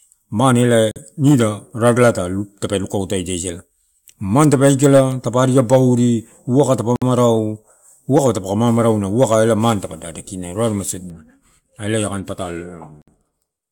mane era rarelai ta lulukauta sodia, mane tape aikala dapa ari abauri, waka dapa marau, waka dapaka mamarauina waka ela na mane taupe dadakinaeu raremai sodina elai kain patuloua.